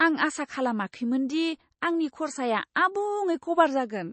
आं आसा खालामाखैमोन दि आंनि खर्साया आबुङै कभार जागोन।